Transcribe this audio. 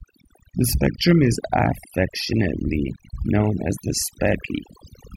The Spectrum is affectionately known as the "Speccy"